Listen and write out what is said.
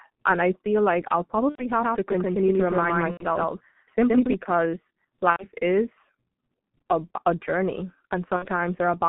And I feel like I'll probably have to continue to remind myself simply because life is a, a journey. And sometimes there are